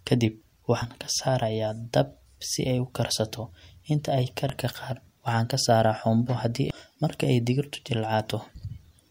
kadib waxaan saaraya dab si ay u karsato. Inta ay karayso, mararka qaar waxaan ka saaraa xumbo haddii Marka ay digirtu jilcato,